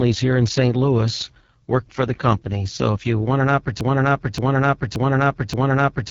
here in St. Louis work for the company. So if you want an opportunity